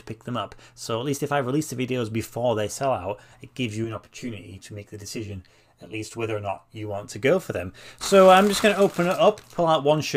pick them up. So at least if I release the videos before they sell out, it gives you an opportunity to make the decision at least whether or not you want to go for them. So I'm just going to open it up, pull out one shirt